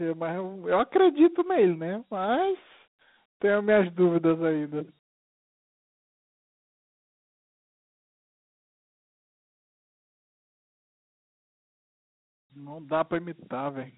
mas eu, eu acredito nele, né? Mas tenho minhas dúvidas ainda. Não dá pra imitar, velho.